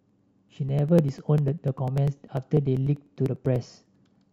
she never disowned the comments after they leaked to the press